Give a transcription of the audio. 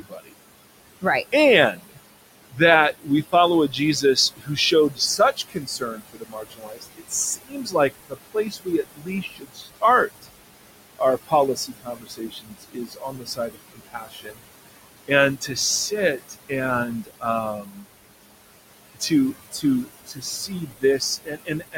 everybody. Right. And that we follow a Jesus who showed such concern for the marginalized, it seems like the place we at least should start our policy conversations is on the side of compassion and to sit and um, to to to see this and and and